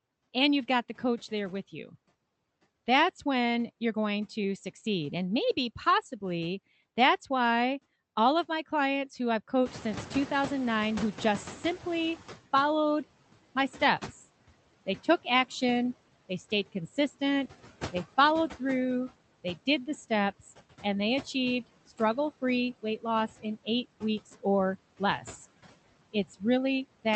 and you've got the coach there with you. That's when you're going to succeed. And maybe, possibly, that's why all of my clients who I've coached since 2009 who just simply followed my steps, they took action, they stayed consistent, they followed through, they did the steps and they achieved struggle free weight loss in eight weeks or less. It's really